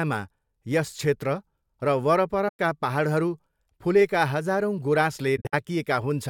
यस क्षेत्र र वरपरका पाहाडहरू फुलेका हजारौँ गुराँसले ढाकिएका हुन्छन्।